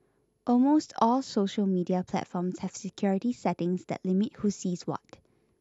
almost all social media platforms have security settings that limit who sees what